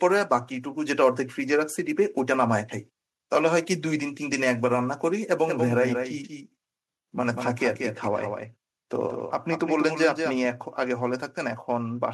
এরপরে বাকিটুকু যেটা অর্ধেক ফ্রিজে রাখছি ডিপে ওটা নামায় খাই তাহলে হয় কি দুই দিন তিন দিনে একবার রান্না করি এবং ভ্যারাইটি মানে থাকে আর কি খাওয়ায় তো আপনি তো বললেন যে আপনি এখন আগে হলে থাকতেন এখন